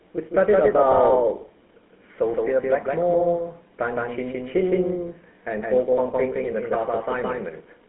we studied about Sophia Blackmore Tan Chin Chin and Ho Kwon Ping in the class assignment